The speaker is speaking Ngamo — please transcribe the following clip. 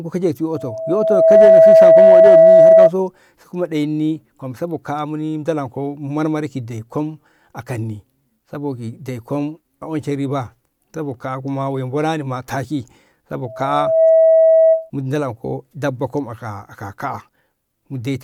kajiti yoto yoto ki kejeto sanko moɗi har kauso si kuma ɗoyin kom sabo ka'a modolonko mu marmari ki dai kom a kanni sabo da dai kom a riba sabo ka'a monani ma taki sabo kaa'a mu dolonko dabba kom aka kaa'a mu daito